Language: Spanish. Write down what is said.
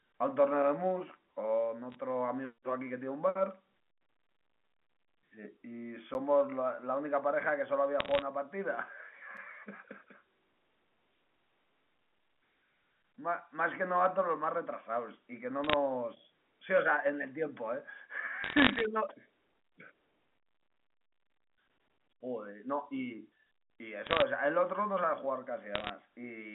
a un torneo de mus con otro amigo aquí que tiene un bar sí, y somos la, la única pareja que solo había jugado una partida. Má- Más, que novatos, los más retrasados y que no nos... Sí, o sea, en el tiempo, ¿eh? Y que no... Joder, no, y, y eso, o sea, el otro no sabe jugar casi además y,